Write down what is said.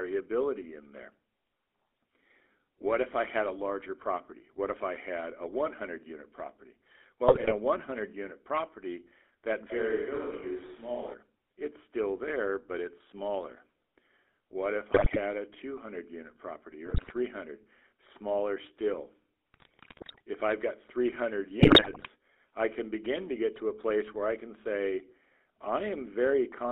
variability in there. What if I had a larger property? What if I had a 100 unit property? Well, in a 100 unit property, that variability is smaller. It's still there, but it's smaller. What if I had a 200 unit property or a 300? Smaller still. If I've got 300 units, I can begin to get to a place where I can say, I am very